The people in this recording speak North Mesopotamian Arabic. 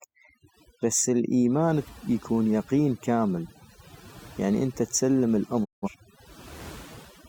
- بس الايمان يكون يقين كامل ، يعني انت تسلم الامر كامل،